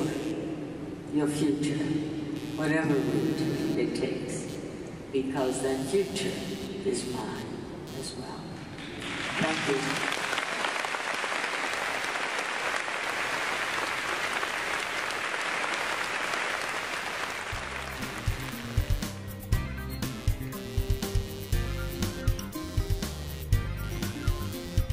your future, whatever route it takes, because that future is mine as well. Thank you.